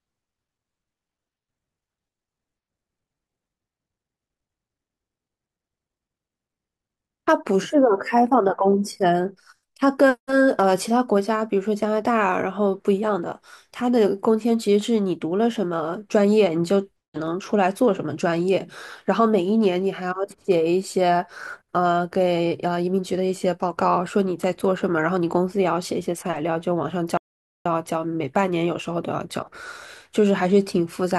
它不是个开放的工签，它跟呃其他国家，比如说加拿大，然后不一样的。它的工签其实是你读了什么专业，你就只能出来做什么专业，然后每一年你还要写一些呃给呃移民局的一些报告，说你在做什么，然后你公司也要写一些材料，就往上交，要交，每半年有时候都要交，就是还是挺复杂